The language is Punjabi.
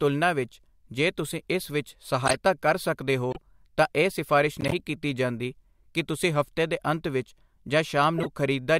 ਤੁਲਨਾ ਵਿੱਚ, ਜੇ ਤੁਸੀਂ ਇਸ ਵਿੱਚ ਸਹਾਇਤਾ ਕਰ ਸਕਦੇ ਹੋ ਤਾਂ ਇਹ ਸਿਫਾਰਸ਼ ਨਹੀਂ ਕੀਤੀ ਜਾਂਦੀ ਕੀ ਤੁਸੀਂ ਹਫ਼ਤੇ ਦੇ ਅੰਤ ਵਿੱਚ ਜਾਂ ਸ਼ਾਮ ਨੂੰ ਖ਼ਰੀਦਦਾਰੀ